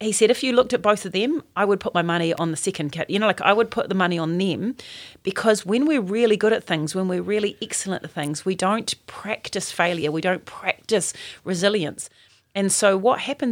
he said if you looked at both of them, I would put my money on the second cat. You know, like I would put the money on them because when we're really good at things, when we're really excellent at things, we don't practice failure, we don't practice resilience. And so what happens